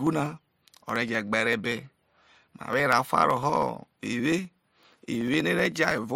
na oreje gbere ebe ma wo erao ofa woho ewe eweno e re ja evao